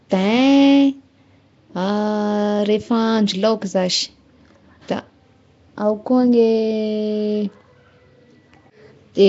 thyn, rehefa ahandro laoka za sy, da ao koa gne